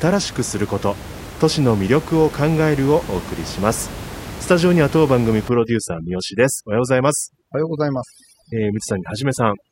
新しくすること都市の魅力を考えるをお送りしますスタジオには当番組プロデューサー三好ですおはようございますおはようございます、えー、水谷はじめさん